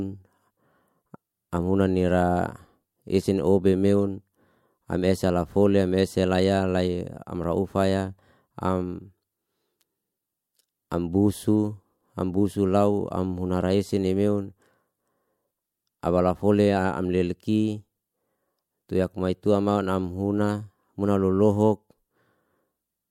amuna nera esin o bemeon amesa lafolem mesalaya lay amraufaya am ambusu ambusu lau amhunara esi nemeon abala fole a amleleki tuyak maitua mau amhuna muna lolohok